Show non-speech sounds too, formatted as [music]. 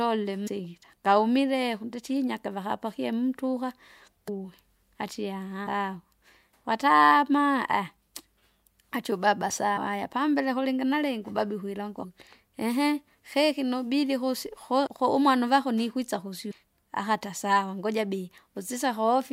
tolile mzikita, kaumile kunditinyake vakapakie mtuha kakue, atie ahaa! sawa. Wataama aaha! [noise] achu ubaba sawa haya pambele kulini nalingi ubaba ikwilangwa eehe feki nubili kusyu- ku- kuumwana uvako nkwisa kusyule, akata sawa ngoja bi- usisaka wofisi.